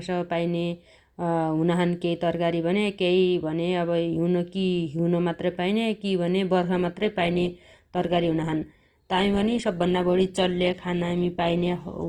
पाइने हुनाछन् केइ तरकारी भने केइ भने हिउन कि हिउन मात्रै पाइन्या कि भने बर्खा मात्रै पाइन्या तरकारी हुनाछन् । तामी बनि सब्भन्ना बणी चल्ले खानामी पाइन्या